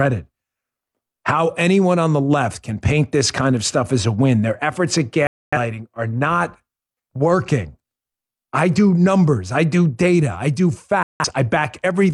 shredded. How anyone on the left can paint this kind of stuff as a win, their efforts at gaslighting are not working. I do numbers, I do data, I do facts, I back everything